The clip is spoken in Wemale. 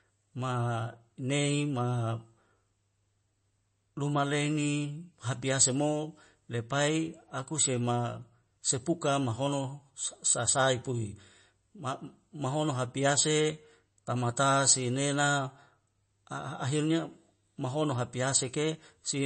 Maha nei maha luma leni hatiaso mo lepai aku sema sepuka mahono sa sai kuwi ma mahono hatiase tamata sinena a a ahirnya mahono hapiase ke